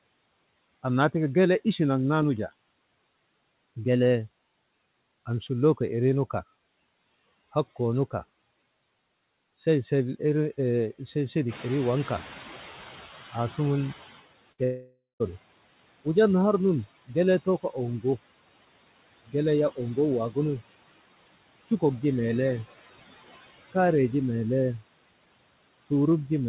Annaa tika gelee ichi nak naau jaa, gelee ancholooko irii nu kan hoko nu kan « hesitation» chelchelik irii waŋ kan aasuŋun keele teri. Wujaa nahar nun gelee too kaa owuŋo, gelee yak owuŋoo waagunu cukok ju melee, karee ju melee, suuruk ju